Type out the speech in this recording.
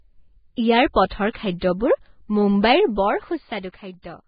ইয়াৰ পথৰ খাদ্যবোৰ মুম্বাইৰ বৰ সুস্বাদু খাদ্য।